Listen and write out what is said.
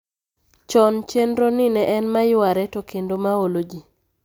Chon chendro ni ne en maywaare to kendo maolo jii